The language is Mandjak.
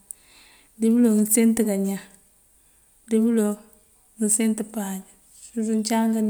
dibёloŋ ngёsent kañan dibёloŋ ngёsent páaj. Ţul ţí uncáam kanёm